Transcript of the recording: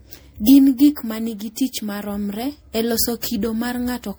Gin gik ma nigi tich maromre e loso kido mar ng’ato